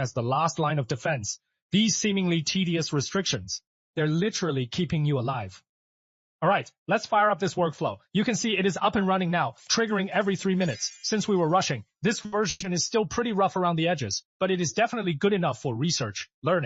as the last line of defense. These seemingly tedious restrictions, they're literally keeping you alive. All right, let's fire up this workflow. You can see it is up and running now, triggering every three minutes. Since we were rushing, this version is still pretty rough around the edges, but it is definitely good enough for research, learning,